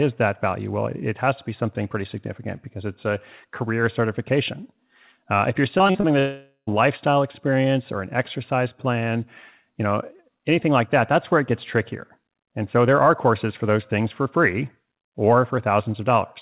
is that value? Well, it, it has to be something pretty significant because it's a career certification. Uh, if you're selling something that's lifestyle experience or an exercise plan, you know, anything like that, that's where it gets trickier. And so there are courses for those things for free or for thousands of dollars.